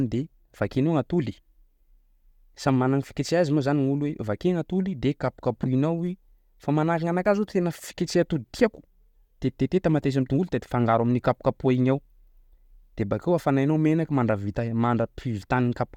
de vakinao ny atoly, samy mana gny fiketseha azy moa zany gn'olo hoe vakiana atoly de kapokapohinao i fa manahiky ny anakah zao tena fiketseha atody tiako tetitete tamatesy am'tongolo de t- afangaro amin'ny kapokapoha igny ao de bakeo afanainao menaky mandravitai- mandrapivitan'ny